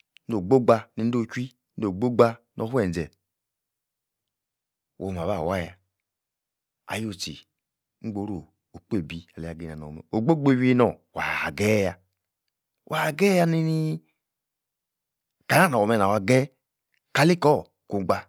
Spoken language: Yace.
no'h-gbo-gba nei-dochwui no'h gbogba nor-fuen-zen, womah-ba wah-yah, ah-you-tchi ingboru-okpeibi alia gi nah-norm meh oh-gboligbi-iweinor, waah-ha geh-yah, wah-geh-yah niii-niii, kana nor-meh-nah-geyi, kali-kor kun-gba?